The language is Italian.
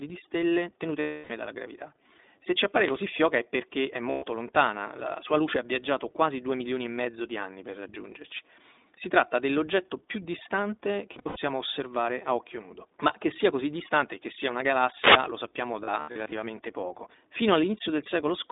di stelle tenute dalla gravità. Se ci appare così fioca è perché è molto lontana, la sua luce ha viaggiato quasi due milioni e mezzo di anni per raggiungerci. Si tratta dell'oggetto più distante che possiamo osservare a occhio nudo. Ma che sia così distante e che sia una galassia lo sappiamo da relativamente poco. Fino all'inizio del secolo